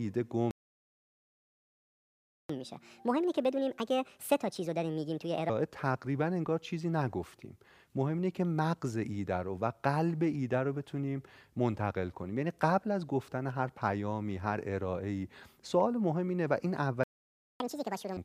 ایده گم میشه مهم اینه که بدونیم اگه سه تا چیز رو داریم میگیم توی ارائه تقریبا انگار چیزی نگفتیم مهم اینه که مغز ایده رو و قلب ایده رو بتونیم منتقل کنیم یعنی قبل از گفتن هر پیامی هر ارائه سوال مهم اینه و این اولین چیزی که با شروع